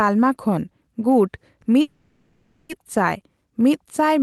ᱛᱟᱞᱢᱟ ᱠᱷᱚᱱ ᱜᱩᱴ ᱢᱤᱛ ᱥᱟᱭᱼ ᱢᱤᱛᱥᱟᱭ